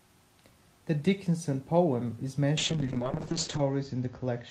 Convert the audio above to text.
The Dickinson poem is mentioned in one of the stories in the collection.